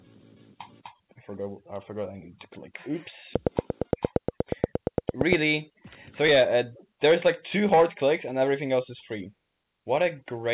I forgot, I forgot I need to click. Oops really. So yeah, uh, there's like two hard clicks and everything else is free. What a great